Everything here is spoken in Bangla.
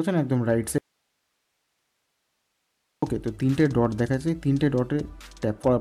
পাচ্ছেন একদম রাইট সাইড ওকে তো তিনটে ডট দেখা যাচ্ছে তিনটে ডটে ট্যাপ করার